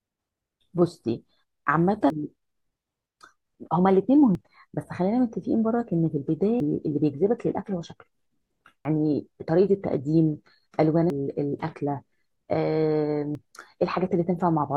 بصي عامه هما الاثنين مهمين بس خلينا متفقين برك ان في البدايه بي... اللي بيجذبك للاكل هو شكله يعني طريقة التقديم ألوانات ال- الأكلة آم، ايه الحاجات اللي تنفع مع